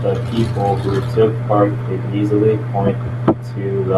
the people who took part could easily point to the